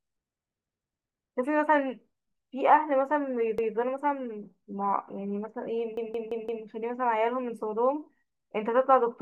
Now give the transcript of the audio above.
تحسي مثلا في اهل مثلا بيفضلوا مثلا مع يعني مثلا ايه مخلين مثلا عيالهم من صغرهم انت تطلع دكتور